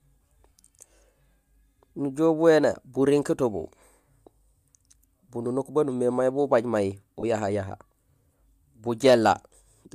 nujool bun indé, burinkiit ubu, bununuk baan umimé may bubaaj may ujahajaha, bujééla,